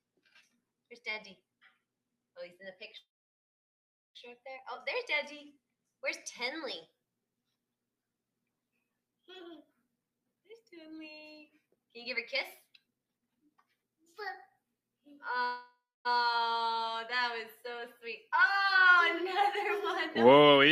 Where's Daddy? Oh, he's in the picture up there. Oh, there's Daddy. Where's Tenley? there's Tenley. Can you give her a kiss? Oh, that was so sweet. Oh, another one. Whoa,